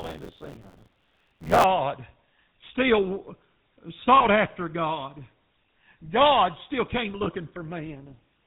into sin, God still sought after God. God still came looking for man.